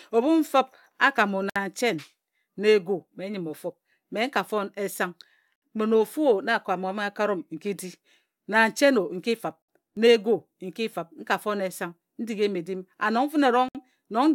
Ebhu n fǝp akumu na nchen na egu mme n nyǝm ofǝp. Mme na ka fon e sang Mme na ofu o na akamu ame a kot m n ki di, na nchen o n ki fǝp na egu n ki fǝp. N ka fon esang n dik eyim edim. An nong fǝne erong nong n